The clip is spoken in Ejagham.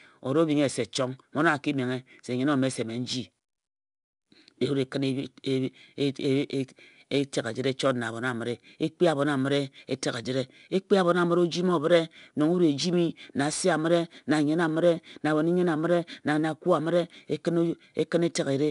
O bhing se chong mmon owa a ki menghe se nnyen ome se n ji. Dee wut e e kǝn etek ejǝre e chot na abhon amǝre. E kpia abhon amǝre etek ajǝre. E kpi abhon amǝre ojimi obhǝre nong wut e jimi na ase amǝre na anyen amǝre na abhon-i-nnyen amǝre na ane akue amǝre e kǝn etek ejek eyere